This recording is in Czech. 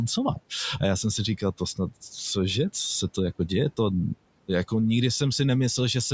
tancovat. A já jsem si říkal, to snad, cože, se to jako děje, to jako nikdy jsem si nemyslel, že se